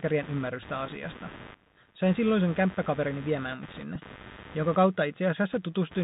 lääkärien ymmärrystä asiasta. Sain silloisen kämppäkaverini viemään mut sinne, jonka kautta itse asiassa tutustuin